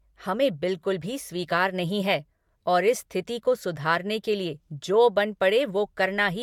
हमें बिल्कुल भी स्वीकार नहीं हैं और इस स्थिति को सुधारने के लिए जो बन पड़े वो करना ही